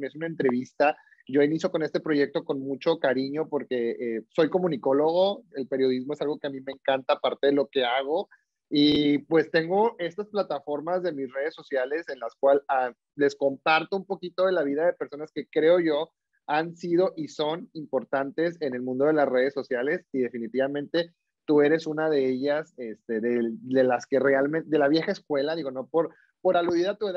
mí es una entrevista. Yo inicio con este proyecto con mucho cariño porque eh, soy comunicólogo, el periodismo es algo que a mí me encanta, aparte de lo que hago. Y pues tengo estas plataformas de mis redes sociales en las cuales ah, les comparto un poquito de la vida de personas que creo yo han sido y son importantes en el mundo de las redes sociales y definitivamente tú eres una de ellas, este, de, las que realmente, de la vieja escuela, digo, no por, aludir a tu